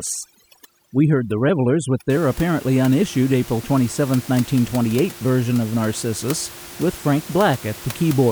We heard the Revelers with their apparently unissued April 27, 1928 version of Narcissus, with Frank Black at the keyboard.